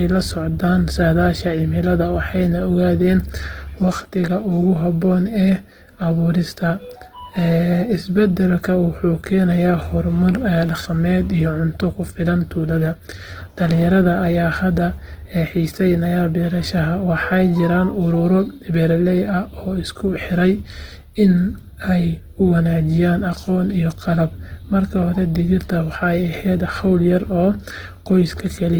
la socdaan saadaasha cimilada, waxayna ogaadeen waqtiga ugu habboon ee abuurista. Isbeddelkan wuxuu keenay horumar dhaqaale iyo cunto ku filan tuulada. Dhalinyarada ayaa hadda xiisaynaya beerashada, waxaana jira ururo beeraley ah oo isku xiran si ay u wadaagaan aqoon iyo qalab. Markii hore digirta waxay ahayd hawl yar oo qoyska keliya